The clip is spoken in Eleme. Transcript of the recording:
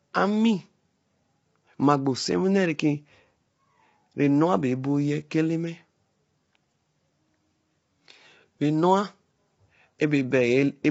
Ami. mmaa gbo nsewinɛ nɛkɛ rɛ-nɔia bẹ buiyɛ ɛka Eleme. Rɛ-nɔ’a nɛ ebai